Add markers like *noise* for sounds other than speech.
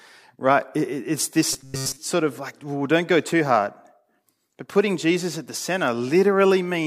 *laughs* right? It, it's this, this sort of like, well, don't go too hard. But putting Jesus at the center literally means